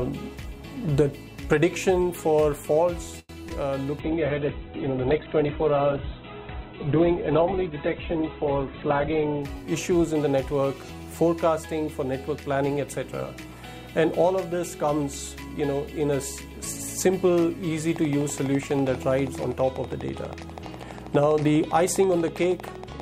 the prediction for faults, uh, looking ahead at you know, the next 24 hours, doing anomaly detection for flagging issues in the network, forecasting for network planning, etc. And all of this comes, you know, in a simple, easy to use solution that rides on top of the data. Now, the icing on the cake is